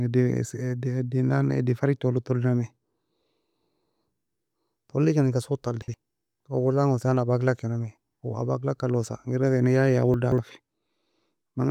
eddi eddi eddi nanne farig toe log tolynami, tolykan eka sotta ali. Owal langosa tani abaklak kenami, abak lak kalosa, engir ghasae yayea awo log dafi, manga